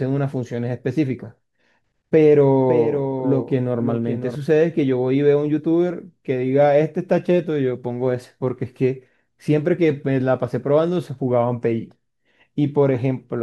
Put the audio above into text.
unas funciones específicas, pero lo que normalmente sucede es que yo voy y veo a un youtuber que diga, este está cheto, y yo pongo ese, porque es que siempre que me la pasé probando se jugaban PI. Y por ejemplo,